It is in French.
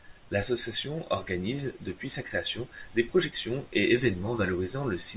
L'association organise, depuis sa création, des projections et événements valorisant le